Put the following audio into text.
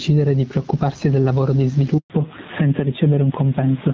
decidere di preoccuparsi del lavoro di sviluppo senza ricevere un compenso?